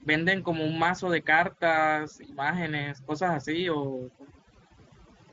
venden como un mazo de cartas, imágenes, cosas así, o...